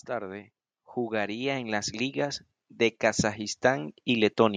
tarde, jugaría en la ligas de Kazajistán y Letonia.